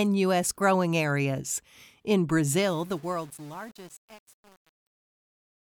and U.S. growing areas. In Brazil, the world's largest exporter of soybeans,